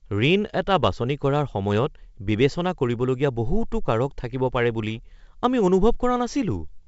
ঋণ এটা বাছনি কৰাৰ সময়ত বিবেচনা কৰিবলগীয়া বহুতো কাৰক থাকিব পাৰে বুলি আমি অনুভৱ কৰা নাছিলোঁ!